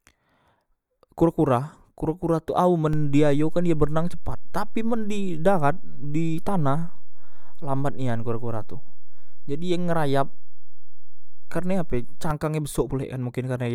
kura kura kura kura tu ao men di ayo kan ye men berenang kan cepat tapi men di dahat di tanah lambat nian kura kura tu jadi ye ngerayap karne ape cangkang e besok pulek mungkin karne ye